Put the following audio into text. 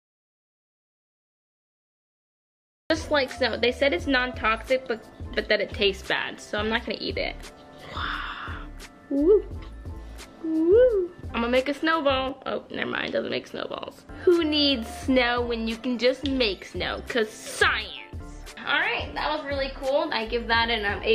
just like snow. They said it's non-toxic, but, but that it tastes bad, so I'm not gonna eat it. Wow. Woo. Woo. I'm gonna make a snowball. Oh, never mind, doesn't make snowballs. Who needs snow when you can just make snow? Cause science. All right, that was really cool. I give that an um, A